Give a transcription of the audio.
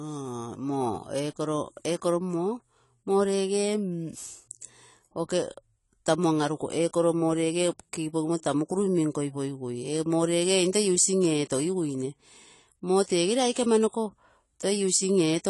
Mm, moo, eekoro moo, moo reegee tamu an, aru kogiguine. Ee koro moo rege kigipogimo tamu kuru min, minkoipogigui. Ee moo reegee into using eetogiguine, moo teegere aike amanoko using